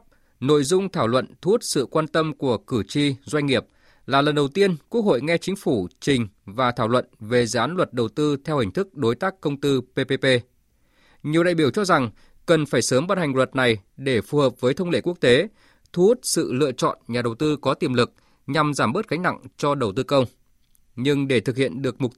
nội dung thảo luận thu hút sự quan tâm của cử tri, doanh nghiệp là lần đầu tiên Quốc hội nghe chính phủ trình và thảo luận về dự án luật đầu tư theo hình thức đối tác công tư PPP. Nhiều đại biểu cho rằng cần phải sớm ban hành luật này để phù hợp với thông lệ quốc tế, thu hút sự lựa chọn nhà đầu tư có tiềm lực nhằm giảm bớt gánh nặng cho đầu tư công. Nhưng để thực hiện được mục